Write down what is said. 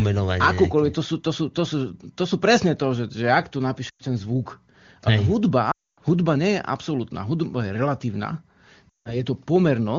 pomenovanie akúkoľvek, to sú, to, sú, to, sú, to sú presne to, že, že ak tu napíšeš ten zvuk. Ale hudba, hudba nie je absolútna, hudba je relatívna, je to pomernosť,